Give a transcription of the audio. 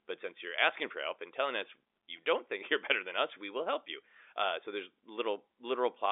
But since you're asking for help and telling us you don't think you're better than us, we will help you. Uh, so there's little literal plot